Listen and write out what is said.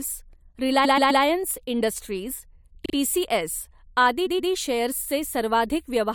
Reliance Industries, TCS आदी शेअर्सचे सर्वाधिक व्यवहार